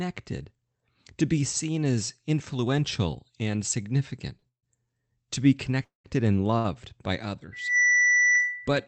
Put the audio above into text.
connected, to be seen as influential and significant, to be connected and loved by others. But